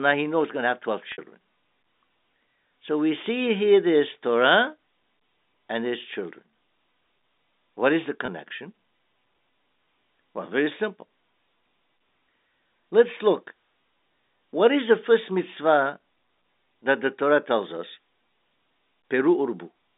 now he knows he's going to have 12 children. So we see here there's Torah and there's children. What is the connection? Well, very simple. Let's look what is the first mitzvah that the Torah tells us? Peru urbu.